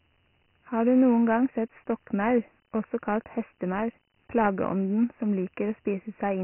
Har du noen gang sett stokkmaur, også kalt hestemaur, plageånden som liker å spise seg